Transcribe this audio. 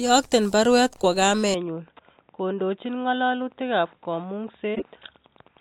Iyokten baruet kwo kamenyun kondochin ngalalutik ab kamungset